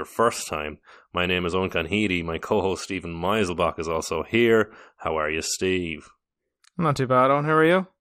first time. My name is Onkan Heedy. My co-host Stephen Meiselbach is also here. How are you, Steve? Not too bad, On. How are you?